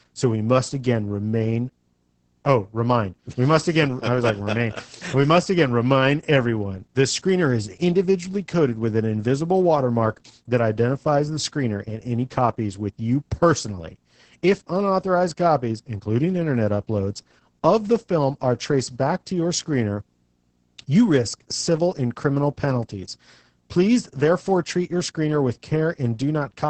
So we must again remain Oh, remind. We must again. I was like, remain. We must again remind everyone the screener is individually coated with an invisible watermark that identifies the screener and any copies with you personally. If unauthorized copies, including internet uploads, of the film are traced back to your screener, you risk civil and criminal penalties. Please, therefore, treat your screener with care and do not